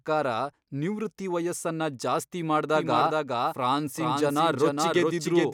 ಸರ್ಕಾರ ನಿವೃತ್ತಿ ವಯಸ್ಸನ್ನ ಜಾಸ್ತಿ ಮಾಡ್ದಾಗ ಫ್ರಾನ್ಸಿನ್ ಜನ ರೊಚ್ಚಿಗೆದ್ದಿದ್ರು.